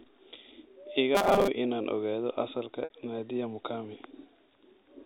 iga caawi inaan ogaado asalka nadia mukami